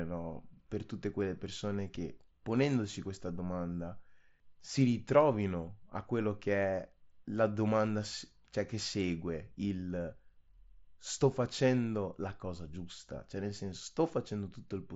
no, per tutte quelle persone che ponendosi questa domanda si ritrovino a quello che è la domanda, cioè che segue il sto facendo la cosa giusta, cioè nel senso sto facendo tutto il